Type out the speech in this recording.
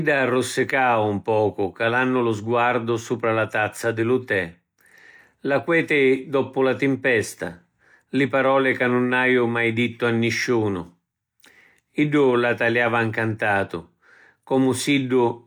Idda arrussicau ‘n pocu, calannu lu sguardu supra la tazza di lu tè. “La queti doppu la timpesta. Li parole ca nun haju mai dittu a nisciunu”. Iddu la taliava ncantatu, comu siddu